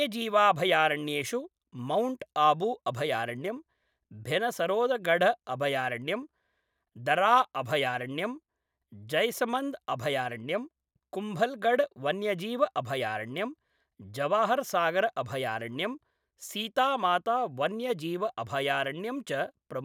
वन्यजीवाभयारण्येषु mount Abu अभयारण्यम्, भेनसरोदगढ अभयारण्यम्, दर्रा अभयारण्यम्, जैसमन्द् अभयारण्यम्, कुम्भलगढवन्यजीव अभयारण्यम्, जवाहरसागर अभयारण्यम्, सीतामाता वन्यजीव अभयारण्यम् च